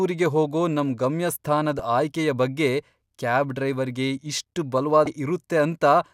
ಹೋಗೋ ನಮ್ ಗಮ್ಯಸ್ಥಾನದ್ ಆಯ್ಕೆಯ ಬಗ್ಗೆ ಕ್ಯಾಬ್ ಡ್ರೈವರ್ಗೆ ಇಷ್ಟ್ ಬಲ್ವಾದ ಇರುತ್ತೆ ಅಂತ